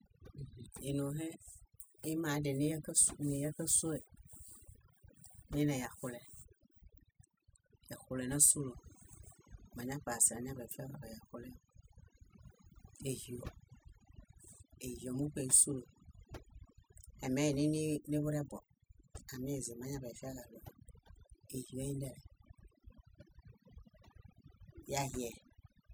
. Ínoohe iimadianiya kás- kásuoe, miineyaxule, yaxule násulo, mañapase añaḃaifiaġaɭoyaxuleo. Éhio éhio muṗe ésulo, emeininii niburebo, amizim añaḃaifiaġaɭo éhio iindele. Yahie,